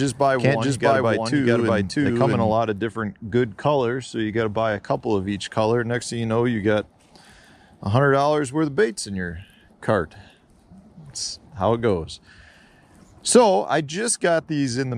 Can't just buy one, you got to buy two, and they come in a lot of different good colors. So you got to buy a couple of each color. Next thing you know, you got $100 worth of baits in your cart. That's how it goes. So I just got these in the